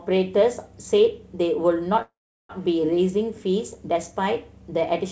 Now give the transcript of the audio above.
operators said they would not be raising fees despite the